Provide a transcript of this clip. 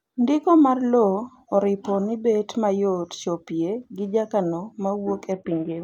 ndiko mar lowo oripo ni bet mayot chopoe gi jokano ma wuok e pinje